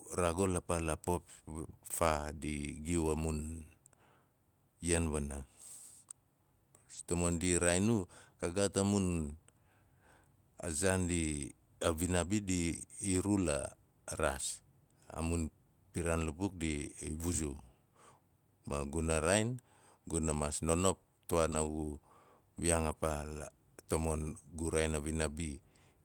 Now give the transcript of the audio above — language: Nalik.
raagul a paa la po faa di giu a mun ian wana. Tamon ndi raain nu, ka gaat a mun, a zaan ndi, a vinaabi di iru la, araas, amun piraan lapuk di i buzul, ma guna raain, guna maas nonop, tuwaa naagu wiyaang a paa la, tomon gu raain a vinaabi